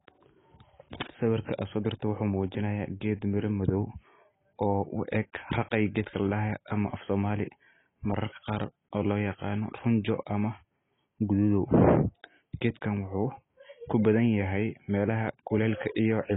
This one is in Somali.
Sawirka AA sodirta waxu mujinaya , geet Mera mathow oo u eeg raqey geetka ladahoo, amah afsomali mararka qaar o loyaqanoh runjo amah guthuthow , geetkana waxu kubathanyahay melaha kuleleka iyo